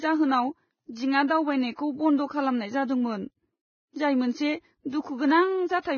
जाहोनाव दिङा दावबायनायखौ बन्द खालामनाय जादोंमोन, जाय मोनसे दुखु गोनां